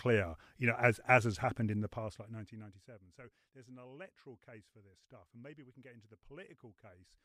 clear, you know, as, as has happened in the past, like 1997. So there's an electoral case for this stuff and maybe we can get into the political case,